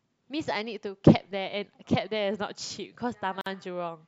means I need to cab there and cab there is not cheap cause Taman-Jurong